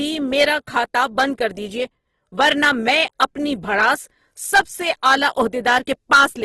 میرا کھاتہ بند کر دیجیے، ورنہ میں اپنی بھڑاس سب سے اعلی عہدہ دار کے پاس لے